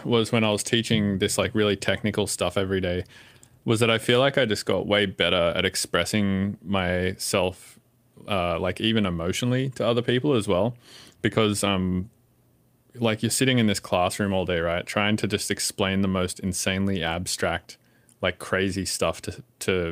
was when I was teaching this like really technical stuff every day was that I feel like I just got way better at expressing myself uh like even emotionally to other people as well because um like you're sitting in this classroom all day, right? Trying to just explain the most insanely abstract like crazy stuff to to